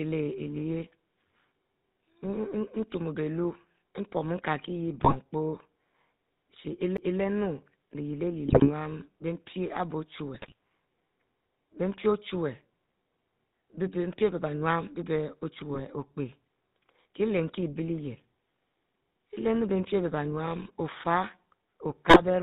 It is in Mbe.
Intur bie lue opomu inkie-lyieh yieh bon ekpo ilermu iyieh leh innu mpi ari bie ochuwue mpi ochuwue bie mpi ari bie nnu bie ochuwhe okpo kie lermkie abie iyich ileh nnu mpi ari bie nnu ofu okie